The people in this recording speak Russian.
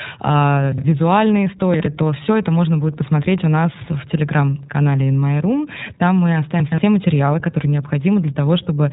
а, визуальные истории, то все это можно будет посмотреть у нас в телеграм-канале In My Room. Там мы оставим все материалы, которые необходимы для того, чтобы